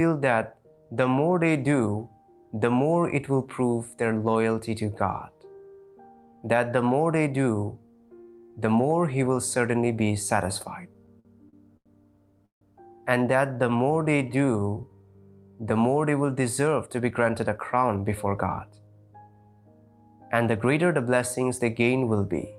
feel that the more they do, the more it will prove their loyalty to God. That the more they do, the more He will certainly be satisfied. And that the more they do, the more they will deserve to be granted a crown before God. And the greater the blessings they gain will be.